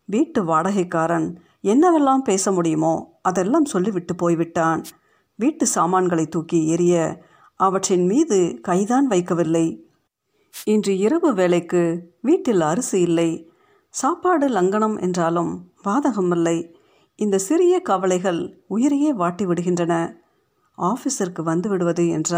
வீட்டு வாடகைக்காரன் என்னவெல்லாம் பேச முடியுமோ அதெல்லாம் சொல்லிவிட்டு போய்விட்டான் வீட்டு சாமான்களை தூக்கி எறிய அவற்றின் மீது கைதான் வைக்கவில்லை இன்று இரவு வேலைக்கு வீட்டில் அரிசி இல்லை சாப்பாடு லங்கனம் என்றாலும் பாதகமில்லை இந்த சிறிய கவலைகள் உயிரையே வாட்டி விடுகின்றன ஆஃபீஸிற்கு வந்து விடுவது என்றால்